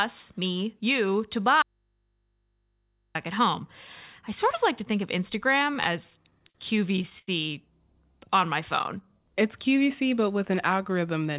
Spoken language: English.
us, me, you, to buy stuck at home. I sort of like to think of Instagram as QVC on my phone. It's QVC, but with an algorithm that